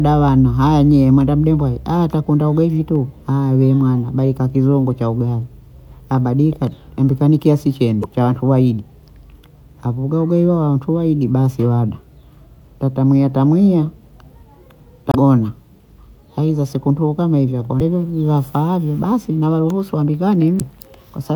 wada wana hanyii mweda mdembwe atakwenda ogaivi tu we mwana bale ka kizongo cha ugayi, abadiyika nimpika ni kiasi chenu cha watu wa wayidi, navuga ugayi ugayi wa watu wayidi basi wada, tatamwiya tamwiya tagona, aiza siku ntuhu kama hivyo akonda hivyo nindivyo afaavyo basi nawaruhusu wampikani ni muda, kwa